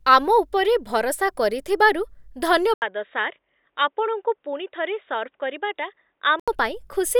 ଆମ ଉପରେ ଭରସା କରିଥିବାରୁ ଧନ୍ୟବାଦ, ସାର୍ । ଆପଣଙ୍କୁ ପୁଣିଥରେ ସର୍ଭ କରିବାଟା ଆମ ପାଇଁ ଖୁସିର